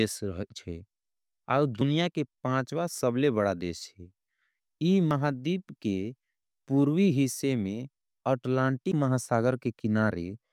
देश रहल छे। और दुनिया के पांचवां बड़ा महाद्वीप छे। ये महाद्वीप के पूर्वी हिस्से में अटलांटिक महासागर। के